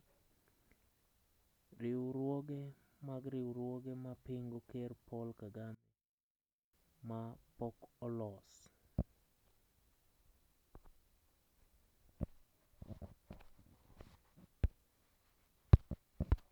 riwruoge mag riwruoge ma pingo ker Paul Kagame ma pok olos.